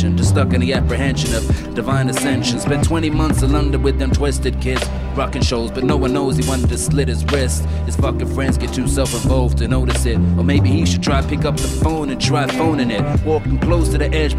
Just stuck in the apprehension of divine ascension. Spent 20 months in London with them twisted kids rocking shows, but no one knows he wanted to slit his wrist. His fucking friends get too self involved to notice it. Or maybe he should try pick up the phone and try phoning it. Walking close to the edge,